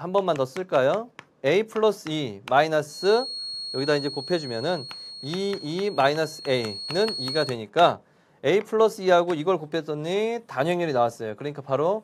한 번만 더 쓸까요? A 플러스 2 마이너스 여기다 이제 곱해주면은 2, 2 마이너스 A는 2가 되니까 a 플러스 2하고 이걸 곱했더니 단역렬이 나왔어요. 그러니까 바로